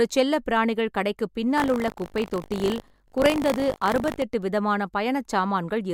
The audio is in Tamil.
செல்லப்பிராணிகள் கடைக்குப் பின்னாலுள்ள குப்பைத் தொட்டியில் குறைந்தது அறுபத்தெட்டு விதமான பயணச் சாமான்கள்